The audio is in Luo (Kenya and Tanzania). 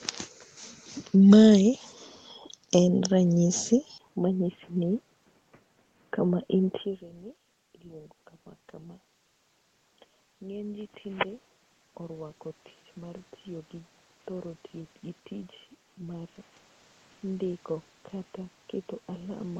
Mae en ranyisi manyisi ni kama intiereni iluongo kama kama, ng'eny ji tinde orwako tich mar thoro tiyo gi tich mar ndiko kata keto alama